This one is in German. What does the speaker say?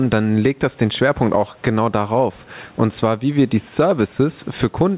dann legt das den Schwerpunkt auch genau darauf. Und zwar, wie wir die Services für